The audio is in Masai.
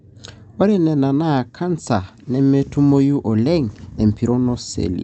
ore ena na canser nemetumoyu oleng empiron oseli.